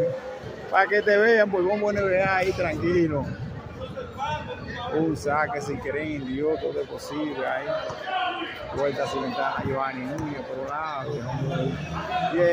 Para que te vean, pues vamos a NBA ahí tranquilo. Un saque si querer Dios, todo es posible ahí. Vuelta sin ventaja Giovanni Núñez por un lado. Viene